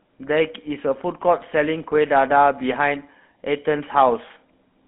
there is a food court selling Kuih Dadar behind Ethie's house